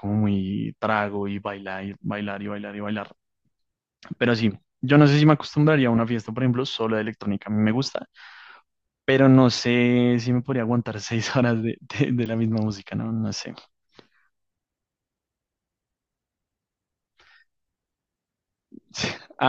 como muy trago y bailar, y bailar y bailar y bailar. Pero sí, yo no sé si me acostumbraría a una fiesta, por ejemplo, solo de electrónica, a mí me gusta, pero no sé si me podría aguantar seis horas de, de- de la misma música, ¿no? No sé. Ah,